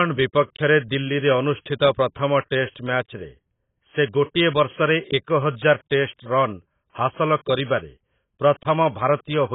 ବିପକ୍ଷରେ ଦିଲ୍ଲୀରେ ଅନୁଷ୍ଠିତ ପ୍ରଥମ ଟେଷ୍ଟ୍‌ ମ୍ୟାଚରେ ସେ ଗୋଟିଏ ବର୍ଷରେ ଏକହଜାର ଟେଷ୍ଟ ରନ୍ ହାସଲ କରିବାରେ ପ୍ରଥମ ଭାରତୀୟ